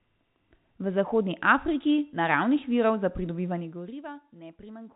V Zahodni Afriki naravnih virov za pridobivanje goriva ne primanjkuje.